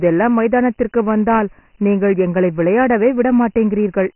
இப்பொழுதெல்லாம் மைதானத்திற்கு வந்தால் நீங்கள் எங்களை விளையாடவே விட மாட்டேங்கிறீர்கள்